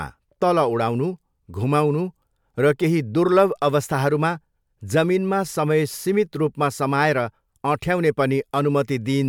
तल लडाउनु, घुमाउनु र केही दुर्लभ अवस्थाहरूमा जमिनमा समय सीमित रूपमा समाएर अँठ्याउने पनि अनुमति